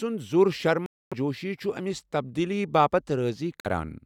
سُنٛد زُر شرمن جوشی چھُ أمِس تبدیٖلی باپتھ رٲضی کران۔